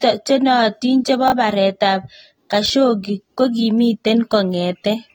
taatin che bo bareet ab Khashoggi kokimiten kongeten